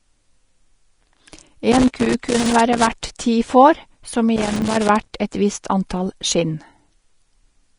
En ku kunne være verd ti får, som igjen var verdt et visst antall skinn.